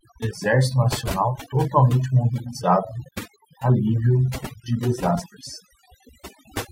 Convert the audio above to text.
Exército nacional totalmente mobilizado alívio de desastres